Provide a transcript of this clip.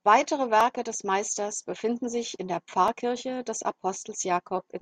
Weitere Werke des Meisters befinden sich in der Pfarrkirche des "Apostels Jakob" in